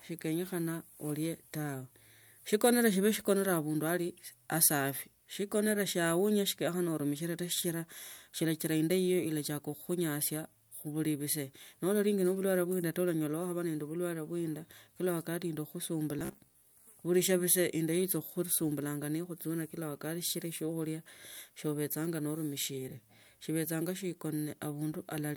shikenyekhana alie tawe shikore le shiba shikonile abundu ali asafi shikonile shaunyile shikenyekhana unimishile taa sichila lakhila indaa iyo ichakha. Khukhunyasia khubula bise norali nende bulwale be mwetola sinyala khubaa nende bulwale na indaa ilakhusumbulanga kila wakati sichila siokhulia